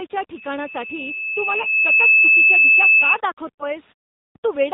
ठिकाणासाठी तू मला सतत चुकीच्या दिशा का दाखवतोयस? तू वेडा